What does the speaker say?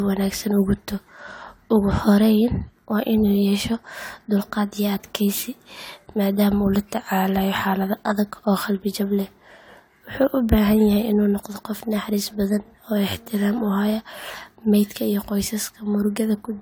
wanaagsan u guto ugu horreyn waa inuu yeesho dulqaad iyo adkaysi maadaama uu la tacaalayo xaalado adag oo qalbi jab leh wuxuu u baahan yahay inuu noqdo qof naxariis badan oo ixtiraam u haya maydka iyo qoysaska murugada ku